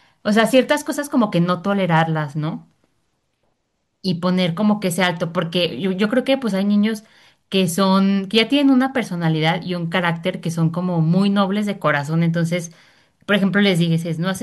o sea, ciertas cosas como que no tolerarlas, ¿no? Y poner como que ese alto, porque yo, yo creo que pues hay niños que son, que ya tienen una personalidad y un carácter que son como muy nobles de corazón, entonces por ejemplo, les dices, no haces